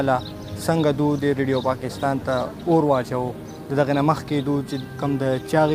رااله څنګه دوی د ریډیو پاکستان ته اور واچو دغه نه مخکې دوی چې کم د چاغي